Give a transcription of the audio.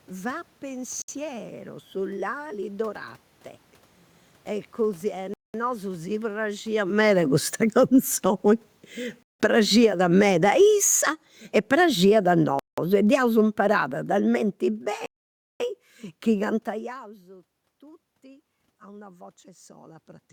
và pensiero sull'ali dorate e così e a si praxiat meda custa canzoni. Praxiat meda a issa e praxiat a nosu e dd'iaus imparada talmenti beni chi cantaiaus tutti a una voce sola,